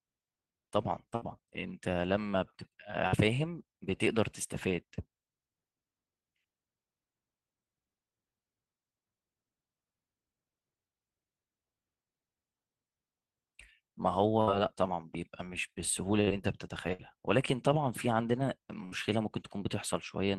طبعا طبعا انت لما بتبقى فاهم بتقدر تستفاد ما هو لا طبعا بيبقى مش بالسهولة اللي انت بتتخيلها ولكن طبعا في عندنا مشكلة ممكن تكون بتحصل شوية